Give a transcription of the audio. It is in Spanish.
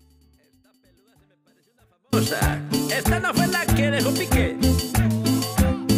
famosa. Esta no fue la que dejó pique.